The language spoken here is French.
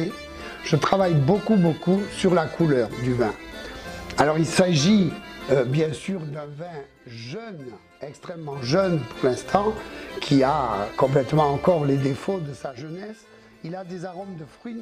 Je travaille beaucoup, beaucoup sur la couleur du vin. Alors il s'agit euh, bien sûr d'un vin jeune, extrêmement jeune pour l'instant, qui a complètement encore les défauts de sa jeunesse. Il a des arômes de fruits